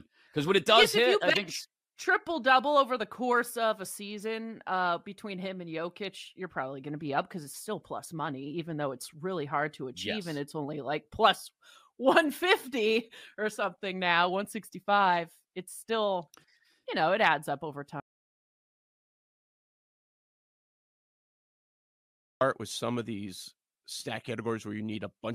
Because when it does hit, I think triple double over the course of a season uh, between him and Jokic, you're probably going to be up because it's still plus money, even though it's really hard to achieve yes. and it's only like plus 150 or something now, 165. It's still you know, it adds up over time. part with some of these stat categories where you need a bunch